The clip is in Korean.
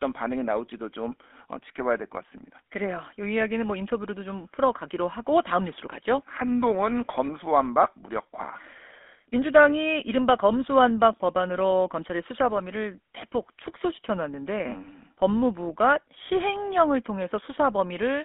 반응이 나올지도 좀 어, 지켜봐야 될 것 같습니다. 그래요. 이 이야기는 뭐 인터뷰로도 좀 풀어가기로 하고 다음 뉴스로 가죠. 한동훈 검수완박 무력화. 민주당이 이른바 검수완박 법안으로 검찰의 수사 범위를 대폭 축소시켜 놨는데 음. 법무부가 시행령을 통해서 수사 범위를